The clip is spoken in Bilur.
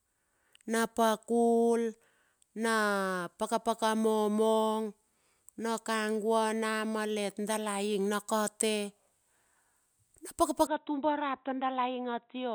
na pakul na pakapaka momong, nakagua na malet, dala ing na kate, na pakapaka tumba rap tar dala ing atio.